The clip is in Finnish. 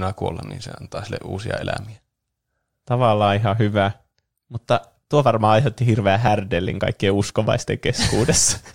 kuolla, niin se antaa sille uusia elämiä. Tavallaan ihan hyvä, mutta tuo varmaan aiheutti hirveän härdellin kaikkien uskovaisten keskuudessa.